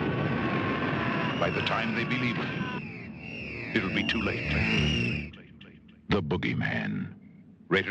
By the time they believe it, it'll be too late. The Boogeyman. Rated